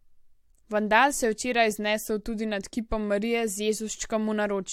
Vandal se je včeraj znesel tudi nad kipom Marije z Jezuščkom v naročju.